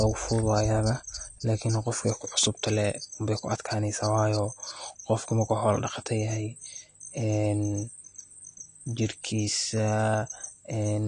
ufududahay lakin qofka aay ku cusub tahay wuu kurafadaya jirkiisa